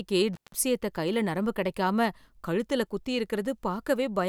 drips ஏத்த கைல நரம்பு கிடைக்காம கழுத்துல குத்தி இருக்கிறது பாக்கவே